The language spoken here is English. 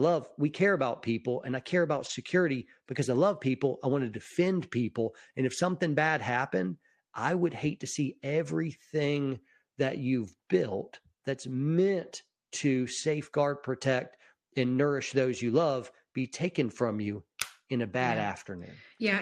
love, we care about people and I care about security because I love people. I want to defend people. And if something bad happened, I would hate to see everything that you've built that's meant to safeguard, protect, and nourish those you love be taken from you in a bad yeah. afternoon. Yeah.